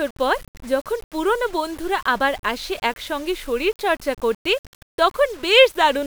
পর যখন পুরনো বন্ধুরা আবার আসে একসঙ্গে শরীরচর্চা করতে, তখন বেশ দারুণ